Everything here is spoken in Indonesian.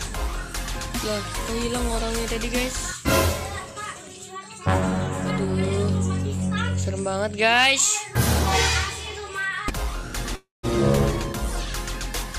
loh kok hilang orangnya tadi guys aduh serem banget guys